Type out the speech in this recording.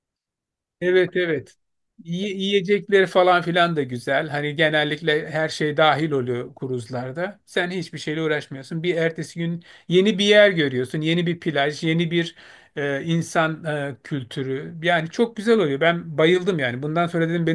Evet evet. Yi- Yiyecekleri falan filan da güzel. Hani genellikle her şey dahil oluyor kruzlarda. Sen hiçbir şeyle uğraşmıyorsun. Bir ertesi gün yeni bir yer görüyorsun. Yeni bir plaj, yeni bir e, insan e, kültürü. Yani çok güzel oluyor. Ben bayıldım yani. Bundan sonra dedim